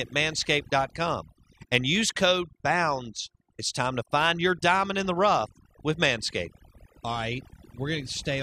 at manscaped.com. And use code BOUNDS. It's time to find your diamond in the rough with Manscaped. All right. We're going to stay